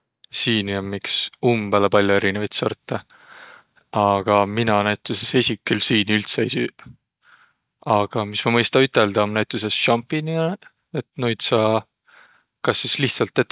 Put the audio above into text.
Siini om iks umbõlõ pall'o erinevit sortõ aga mina näütüses esiq küll siini üldse ei süüq. Aga mis maq mõistaq üteldäq, om näütüses sampinjoniq, et noid saa kas sis lihtsalt